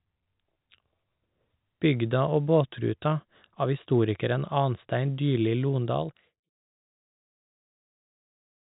"Bygda og båtruta" av historikeren Anstein Dyrli Lohndal inntar en særstilling.